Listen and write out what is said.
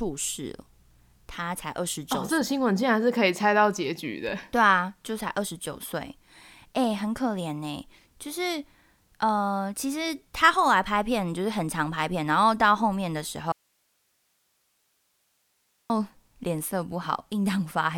死了。他才二十九，这新闻竟然是可以猜到结局的。对啊，就才二十九岁，哎，很可怜呢。就是呃，其实他后来拍片就是很常拍片，然后到后面的时候，后脸色不好，应当发